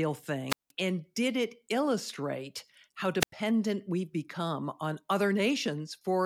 thing? And did it illustrate how dependent we become on other nations for